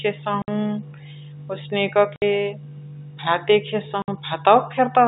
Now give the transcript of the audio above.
खेसहु ओसने क के भाते खेसहु भातवा फेर्त